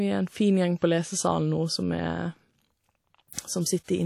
er en fin gjeng på lesesalen nå som er som sitter i